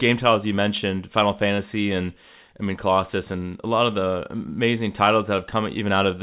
game titles you mentioned, Final Fantasy and I mean Colossus, and a lot of the amazing titles that have come even out of